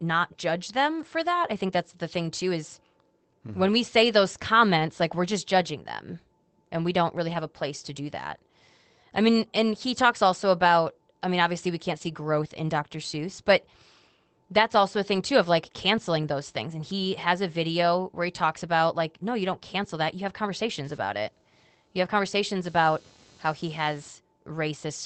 not judge them for that. I think that's the thing, too, is mm-hmm. when we say those comments, like, we're just judging them and we don't really have a place to do that. I mean, and he talks also about, I mean, obviously we can't see growth in Dr. Seuss, but that's also a thing too of like canceling those things. And he has a video where he talks about like, no, you don't cancel that. You have conversations about it. You have conversations about how he has racist